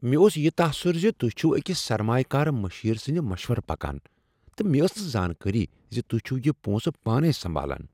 مےٚ اوس یہ تاثر ز تہۍ چھو أکس سرمایہ کار مشیر سٕندِ مشورٕ پکان تہٕ مےٚ ٲس نہٕ زانٛکٲری ز تہۍ چھو یِہ پونسہٕ پانے سنبالان ۔